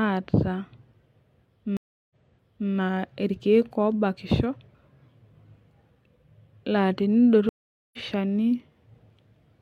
irkeek obakisho naa tenidotu Shani